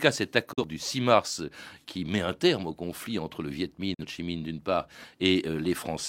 cas, cet accord du 6 mars qui met un terme au conflit entre le Viet Minh, Chi Minh d'une part, et euh, les Français,